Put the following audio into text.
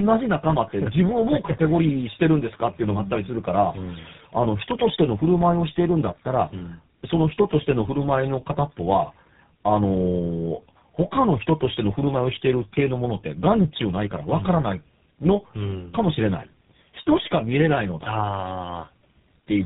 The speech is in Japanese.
じ仲間って自分をもうカテゴリーしてるんですかっていうのがあったりするから、うんあの、人としての振る舞いをしているんだったら、うん、その人としての振る舞いの片っぽは、あのー、他の人としての振る舞いをしている系のものって眼中ないからわからないのかもしれない。人しか見れないのだ。っていうふ